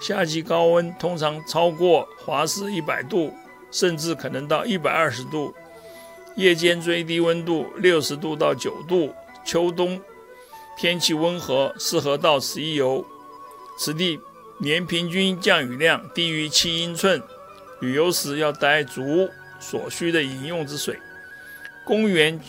夏季高温通常超过华氏一百度，甚至可能到一百二十度。夜间最低温度六十度到九度。秋冬天气温和，适合到此一游。此地。年平均降雨量低于七英寸。旅游时要带足所需的饮用之水。公园